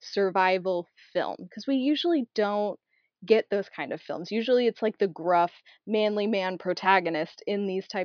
survival film because we usually don't get those kind of films. Usually it's like the gruff, manly man protagonist in these types